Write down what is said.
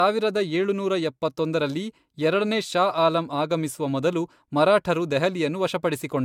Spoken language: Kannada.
ಸಾವಿರದ ಏಳುನೂರ ಎಪ್ಪತ್ತೊಂದರಲ್ಲಿ, ಎರಡನೇ ಷಾ ಆಲಂ ಆಗಮಿಸುವ ಮೊದಲು ಮರಾಠರು ದೆಹಲಿಯನ್ನು ವಶಪಡಿಸಿಕೊಂಡರು.